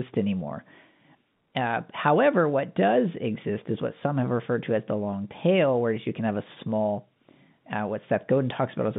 anymore. Uh, however, what does exist is what some have referred to as the long tail, whereas you can have a small uh, what Seth Godin talks about as the